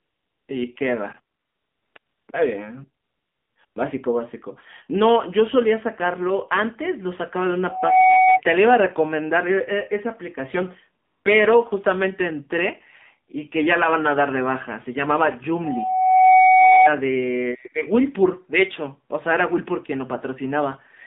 Y queda. Está bien. Básico, básico. No, yo solía sacarlo. Antes lo sacaba de una página que te le iba a recomendar e- e- esa aplicación. Pero justamente entré y que ya la van a dar de baja. Se llamaba Joomla. que era de, de Wilpur, de hecho. O sea, era Wilpur quien lo patrocinaba.